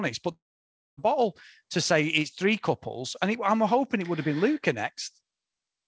honest, but bottle to say it's three couples. And it, I'm hoping it would have been Luca next.